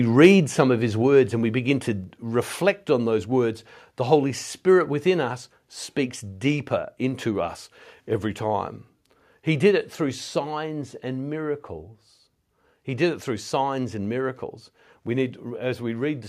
read some of his words and we begin to reflect on those words, the Holy Spirit within us speaks deeper into us every time. He did it through signs and miracles. He did it through signs and miracles. We need, as we read the